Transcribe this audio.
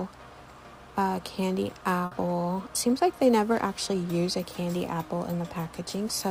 uh, candy apple. Seems like they never actually use a candy apple in the packaging. So